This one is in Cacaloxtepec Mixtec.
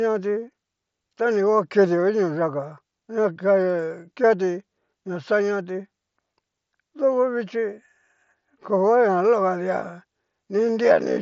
ñati tani ngua kidio iño yaká ña ke keti ña xañati tuku vichí, koga ña lokadia ni nria ni